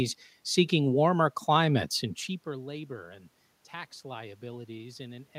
seeking warmer climates and cheaper labor and tax liabilities in an